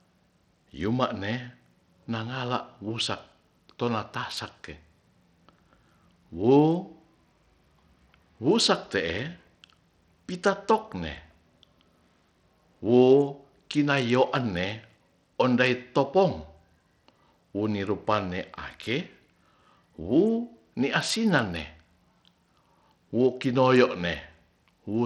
nyuma ne nangala yusak tonatasakke wo wusak te'e pitatokne wo kinayoane ondei topong wone rupaini ake wu niasinane wo kinoyone